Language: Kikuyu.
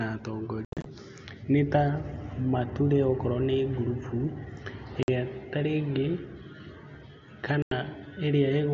na atongoria nĩ ta mature okorwo nĩ ngurubu, ĩrĩa ta rĩngĩ kana ĩrĩa